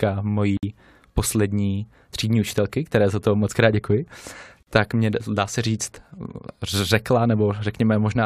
mojí poslední třídní učitelky, které za to moc krát děkuji, tak mě dá se říct, eh, řekla, nebo řekněme možná